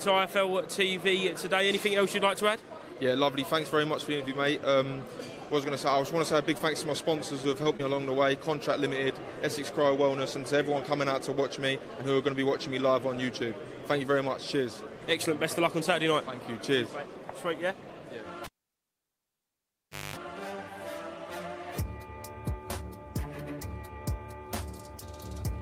to IFL TV today. Anything else you'd like to add? Yeah, lovely. Thanks very much for the interview, mate. Um, I was going to say, I just want to say a big thanks to my sponsors who have helped me along the way Contract Limited, Essex Cryo Wellness, and to everyone coming out to watch me and who are going to be watching me live on YouTube. Thank you very much. Cheers. Excellent. Best of luck on Saturday night. Thank you. Cheers. Sweet. yeah?